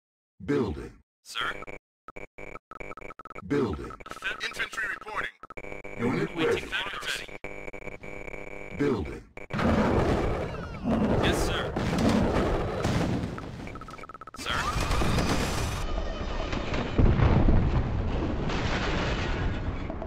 Building. Sir. Building. Infantry reporting. Unit ready. Building.